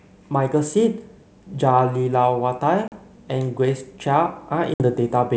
Michael Seet Jah Lelawati and Grace Chia are in the database